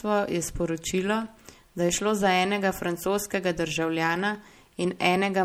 je sporočilo, da je šlo za enega francoskega državljana in enega